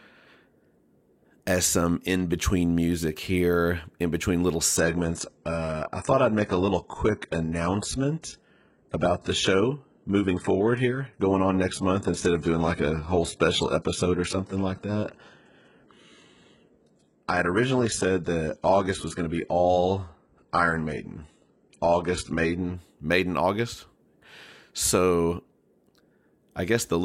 as some in between music here, in between little segments, uh, I thought I'd make a little quick announcement about the show moving forward here, going on next month instead of doing like a whole special episode or something like that. I had originally said that August was going to be all Iron Maiden. August Maiden, Maiden August, so I guess the